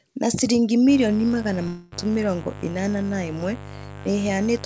Na ciringi mirioni magana matatũ mĩrongo ĩnana na ĩmwe, nĩ iheanĩtwo kũrĩ